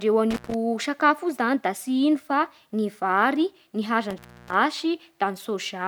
io sakafo io zany da tsy ino fa ny vary, ny hazan-dranomasy da ny sôza